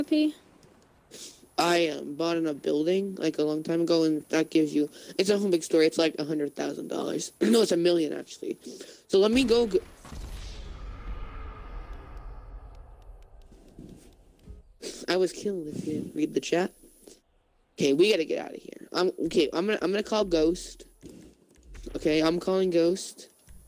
VIP? I um, bought in a building like a long time ago, and that gives you. It's a whole big story. It's like a hundred thousand dollars. no, it's a million actually. So let me go. I was killing if you read the chat. Okay, we gotta get out of here. I'm okay. I'm gonna I'm gonna call Ghost. Okay, I'm calling Ghost.